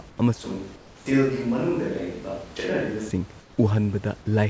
ꯑꯃꯁꯨꯡ ꯁꯤꯜꯒꯤ ꯃꯅꯨꯡꯗ ꯂꯩꯔꯤꯕ ꯆꯠꯅꯔꯤꯕꯁꯤꯡ ꯎꯍꯟꯕꯗ